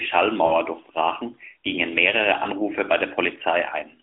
Schallmauer durchbrachen, gingen mehrere Anrufe bei der Polizei ein.